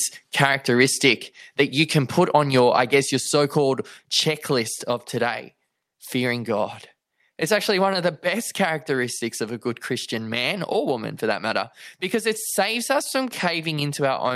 characteristic that you can put on your, I guess, your so called checklist of today fearing God. It's actually one of the best characteristics of a good Christian man or woman for that matter, because it saves us from caving into our